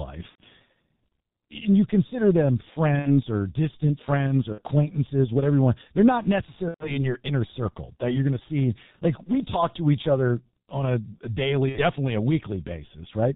life, and you consider them friends or distant friends or acquaintances, whatever you want. They're not necessarily your inner circle that you're going to see. Like we talk to each other on a daily, definitely a weekly basis, right?